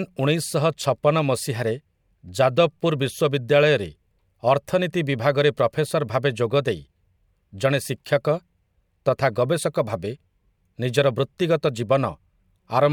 ଉଣେଇଶଶହଛପନ ମସିହାରେ ଯାଦବ୍‌ପୁର୍ ବିଶ୍ୱବିଦ୍ୟାଳୟରେ ଅର୍ଥନୀତି ବିଭାଗରେ ପ୍ରଫେସର୍ ଭାବେ ଯୋଗଦେଇ, ଜଣେ ଶିକ୍ଷକ ତଥା ଗବେଷକ ଭାବେ ନିଜର ବୃତ୍ତିଗତ ଜୀବନ ଆରମ୍ଭ